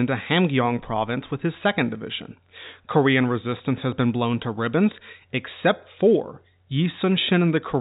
into Hamgyong Province with his second division. Korean resistance has been blown to ribbons, except for Yi Sun Shin and the